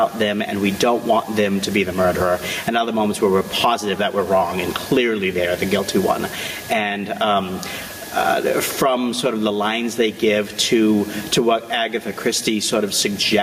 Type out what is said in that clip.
about them and we don't want them to be the murderer, and other moments where we're positive that we're wrong and clearly they're the guilty one. And um, from sort of the lines they give to, to what Agatha Christie sort of